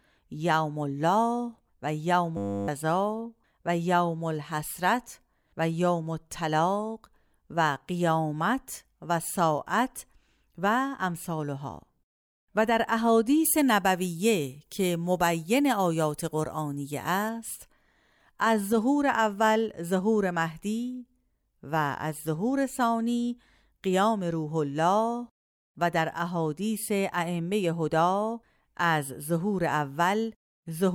یوم الله و یوم الجزا و یوم الحسرت و یوم الطلاق و قیامت و ساعت و امثالها و در احادیث نبویه که مبین آیات قرآنی است از ظهور اول ظهور مهدی و از ظهور ثانی قیام روح الله و در احادیث ائمه هدا از ظهور اول